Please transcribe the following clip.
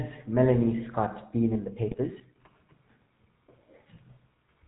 Melanie Scott been in the papers?